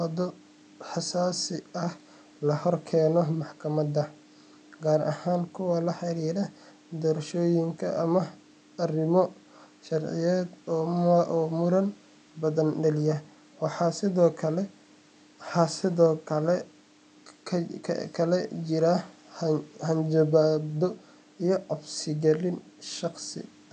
la hor keeno maxkamada, kuwa laxariira arimo sharciyeed, waaxa kale oo jira hanjabaad